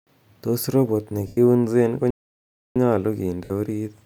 tos robot negiunzen konyolu kinde orit ii